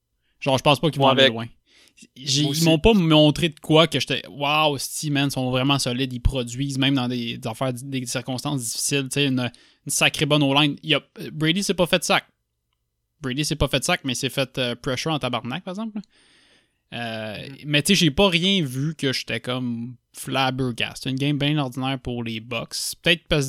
Genre, je pense pas qu'ils vont aller loin ils m'ont pas montré de quoi que j'étais waouh ces man sont vraiment solides ils produisent même dans des, affaires des circonstances difficiles tu une, une, sacrée bonne all line Brady s'est pas fait de sac Brady s'est pas fait de sac mais s'est fait euh, pressure en tabarnak par exemple euh, mm. mais tu j'ai pas rien vu que j'étais comme flabbergast une game bien ordinaire pour les Bucks peut-être parce